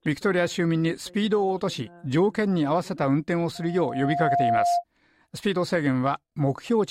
ビクトリア州民にスピードを落とし、条件に合わせた運転をするよう呼びかけています。スピード制限は目標値